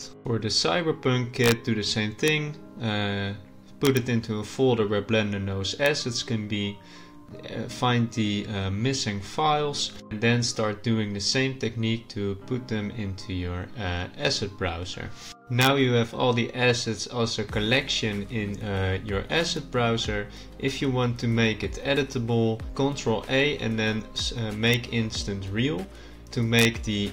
For the Cyberpunk kit, do the same thing uh, put it into a folder where Blender knows assets can be, uh, find the uh, missing files and then start doing the same technique to put them into your uh, asset browser. Now you have all the assets also collection in uh, your asset browser. If you want to make it editable, Ctrl A and then uh, make instance real to make the